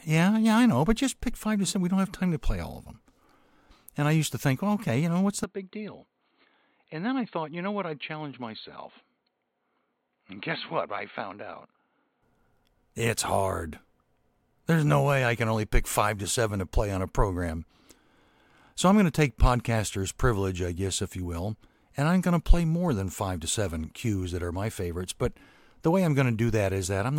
Yeah, yeah, I know, but just pick five to seven. We don't have time to play all of them. And I used to think, well, okay, you know, what's the big deal? And then I thought, you know what? I'd challenge myself. And guess what? I found out. It's hard. There's no way I can only pick five to seven to play on a program. So I'm going to take podcaster's privilege, I guess, if you will, and I'm going to play more than five to seven cues that are my favorites. But the way I'm going to do that is that I'm